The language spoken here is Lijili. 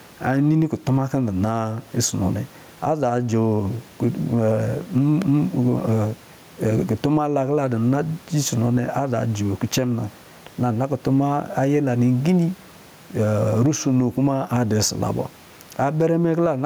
ini ikutuma kɔ̄ ndɔ na ɔsɔ̄ nnɛ aza jɔ kutuma la kɔ̄ la dɔ̄ na cizi ɔsɔ̄ nne a za jɔ kicɛ muna la na kutuma ayɛ la ligini rusono kuma a dɔ ɔsɔ̄ la bɔ abɛrɛ mɛ kɔ̄ la na